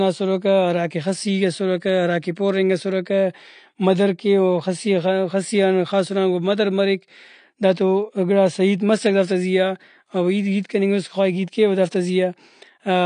نا اسرکہ ہراکہ خسیک اسرکہ ہراکہ پورنگ اسرکہ مدر کہ ؤ خسی خسی آن خاسن آن مدر مریک دا تو گڑاس ہیت مسک دافتا زیہا او ہیت ہیت کننگ اُست خواہک ہیت کیوہ دافتا زیہا